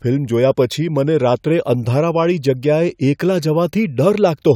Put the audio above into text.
film જોયા પછી મને રાત્રે અંધારાવાળી જગ્યાએ એકલા જવાથી ડર લાગતો